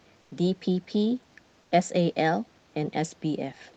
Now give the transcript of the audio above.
D P P S A L and S B F